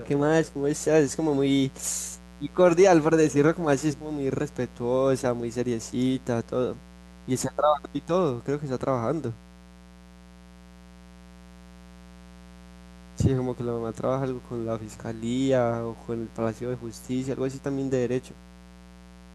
¿qué más? ¿Cómo estás? Es como muy, muy cordial, por decirlo como así, es como muy respetuosa, muy seriecita, todo. Y está trabajando y todo, creo que está trabajando. Sí, como que la mamá trabaja algo con la fiscalía o con el Palacio de Justicia, algo así también de derecho.